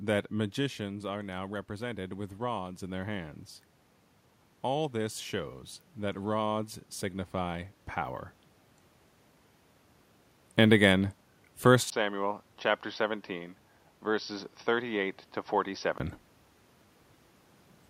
that magicians are now represented with rods in their hands. All this shows that rods signify power. And again, 1 Samuel chapter 17 verses 38 to 47.